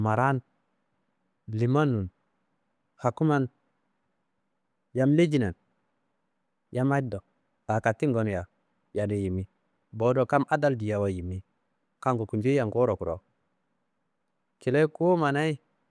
Mara n liman nun hakuma n yam lejina n yam addo a katin ngoniyia yadum yimi bo do kam adal diya wa yadum yimi. Kanngu kunjoya nguro kuro. Kina kumanayi